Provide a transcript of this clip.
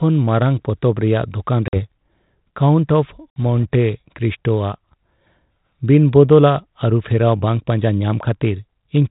ᱢᱟᱨᱟᱝ ᱯᱚᱛᱚᱵ ᱨᱮᱭᱟᱜ ᱫᱳᱠᱟᱱ "ᱠᱟᱣᱩᱱᱴ ᱚᱯᱷ ᱢᱚᱱᱴᱮ ᱠᱨᱤᱥᱴᱳ" ᱟᱜ ᱵᱤᱱᱵᱚᱫᱚᱞᱟᱜ ᱟᱹᱨᱩᱯᱷᱮᱨᱟᱣ ᱵᱟᱝ ᱯᱟᱸᱡᱟ ᱧᱟᱢ ᱠᱷᱟᱹᱛᱤᱨ ᱤᱧ